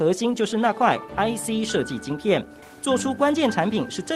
核心就是那块 IC 设计晶片，做出关键产品是这